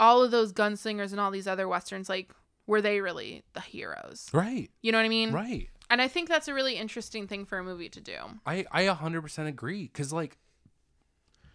all of those gunslingers and all these other westerns like were they really the heroes? Right. You know what I mean? Right. And I think that's a really interesting thing for a movie to do. I 100% agree cuz like